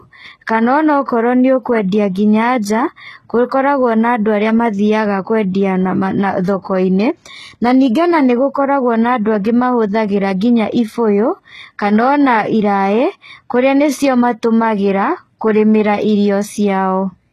kana onokorwo nĩ ũkwendia nginya nja, gũkoragwo na andũ arĩa mathiaga kwendia na na thokoinĩ, na ningĩ ona nĩgũkoragwo na andũ angĩ mahũthagĩra nginya ibũyũ, kana ona iraĩ, kũrĩa nĩcio matũmagĩra, kũrĩmĩra irio ciao.